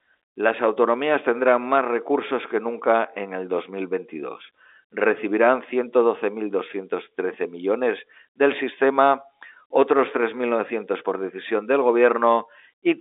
Las autonomías tendrán más recursos que nunca en el 2022. Recibirán 112.213 millones del sistema otros 3.900 por decisión del gobierno y